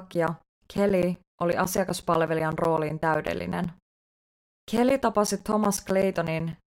takia Kelly oli asiakaspalvelijan rooliin täydellinen. Kelly tapasi Thomas Claytonin